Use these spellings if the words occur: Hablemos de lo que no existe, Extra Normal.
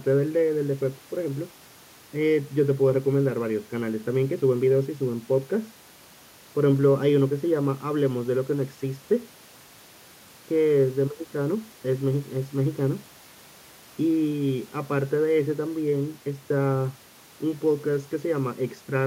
del de, del de FEP, por ejemplo, eh, yo te puedo recomendar varios canales también que suben videos y suben podcasts. Por ejemplo, hay uno que se llama Hablemos de lo que no existe, que es de mexicano, es, mexi- es mexicano. Y aparte de ese también está un podcast que se llama Extra